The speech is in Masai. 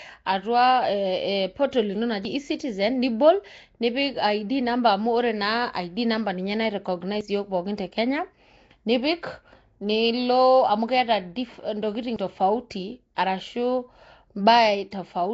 atua portal ino naji E-citizen nibol nipik I'd number amu ore naa I'd number ninye nai recorginize iyiook pookin tekenya nipik, nilo amu keeta intokitin tofauti ashu imbaa tafauti